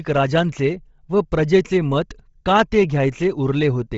राजांचे व प्रजेचे मत का ते घ्यायचे उरले होते.